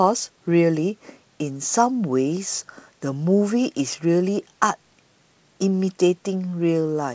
because really in some ways the movie is really art imitating real life